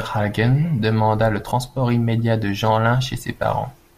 Vanderhaghen demanda le transport immédiat de Jeanlin chez ses parents.